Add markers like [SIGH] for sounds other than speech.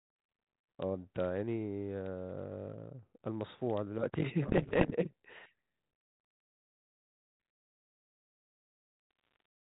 اه انت يعني آه، المصفوع دلوقتي [LAUGHS]